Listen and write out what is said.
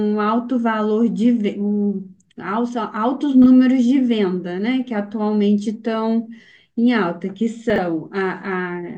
alto valor de ve- um, alça- altos números de venda, né? Que atualmente estão em alta, que são a,